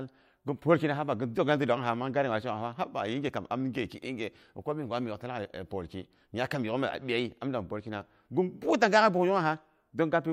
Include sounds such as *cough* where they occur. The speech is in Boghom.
gin pwolkina haba *unintelligible* yinghe kam am ngheki inghe ghi kwa mi ngwa mi yokti laghai pwolki nyaamkam miyok'ghnle a əyei am dang mi pwolkinaha gin bugur tang kaiya bugurungha don ga